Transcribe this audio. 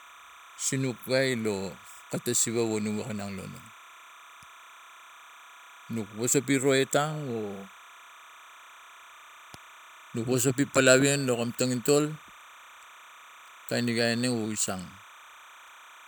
sinuk ai lo kata siva wo nu wok inang lo no nuk wospoi etang o nok wosopi palawian lo kam tongintol kain igaina gi sang.